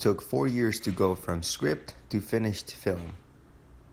took four years to go from script to finished film.